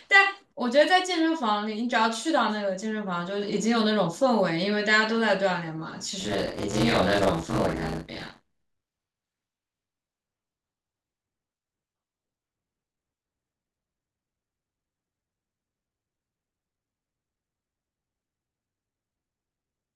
但我觉得在健身房里，你只要去到那个健身房，就已经有那种氛围，因为大家都在锻炼嘛，其实已经有那种氛围在那边。